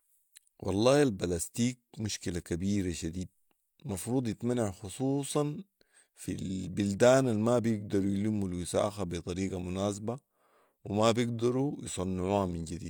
والله البلاستيك مشكلة كبيره شديد مفروض يتمنع خصوصا في البلدان المابيقدروا يلموا الوساخه بي طريقه مناسبه وما بيقدرو يصنعوها من جديد